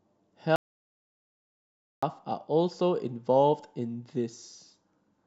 Health staff are also involved in this